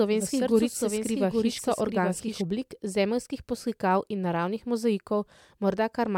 V srcu Slovenskih goric se skriva hiška organskih oblik, zemeljskih poslikav in naravnih mozaikov, morda kar